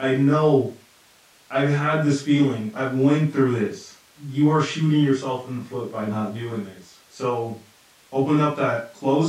I know I've had this feeling. I've went through this. You are shooting yourself in the foot by not doing this. So open up that closed